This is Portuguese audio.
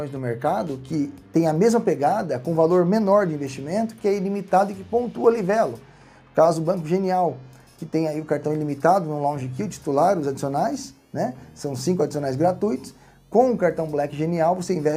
no mercado que tem a mesma pegada, com valor menor de investimento, que é ilimitado e que pontua livelo. Caso Banco Genial, que tem aí o cartão ilimitado no Lounge Kill titular, os adicionais, né? São cinco adicionais gratuitos. Com o cartão Black Genial, você investe